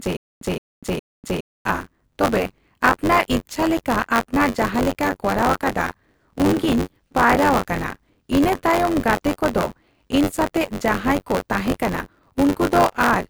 ᱟ ᱛᱚᱵᱮ ᱟᱯᱱᱟᱨ ᱤᱪᱷᱟ ᱞᱮᱠᱟ ᱟᱯᱱᱟᱨ ᱡᱟᱦᱟᱞᱮᱠᱟ ᱠᱚᱨᱟᱣ ᱟᱠᱟᱫᱟ ᱩᱱᱜᱤᱧ ᱯᱟᱭᱨᱟᱣ ᱟᱠᱟᱱᱟ ᱤᱱᱟᱹ ᱛᱟᱭᱚᱢ ᱜᱟᱛᱮ ᱠᱚᱫᱚ ᱤᱧᱥᱟᱛᱮᱜ ᱡᱟᱦᱟᱸᱭᱠᱩ ᱛᱟᱦᱮᱸ ᱠᱟᱱᱟ ᱩᱱᱠᱩᱫᱚ ᱟᱨᱚ